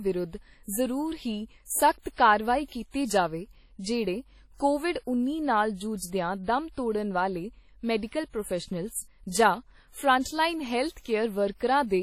ਵਿਰੁੱਧ ਜ਼ਰੂਰ ਹੀ ਸਖ਼ਤ ਕਾਰਵਾਈ ਕੀਤੀ ਜਾਵੇ, ਜਿਹੜੇ ਕੋਵਿਡ ਉੱਨੀ ਨਾਲ ਜੂਝਦੀਆਂ ਦਮ ਤੋੜਨ ਵਾਲੇ ਮੈਡੀਕਲ ਪ੍ਰੋਫ਼ੈਸ਼ਨਲਸ ਜਾਂ ਫਰੰਟਲਾਈਨ ਹੈਲਥ ਕੇਅਰ ਵਰਕਰਾਂ ਦੇ